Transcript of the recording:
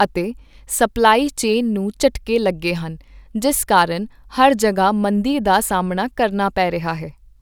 ਅਤੇ supply chain ਨੂੰ ਝਟਕੇ ਲੱਗੇ ਹਨ, ਜਿਸ ਕਾਰਨ ਹਰ ਜਗ੍ਹਾ ਮੰਦੀ ਦਾ ਸਾਹਮਣਾ ਕਰਨਾ ਪੈ ਰਿਹਾ ਹੈ।